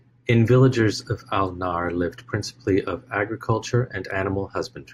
In villagers of Al-Nahr lived principally of agriculture and animal husbandry.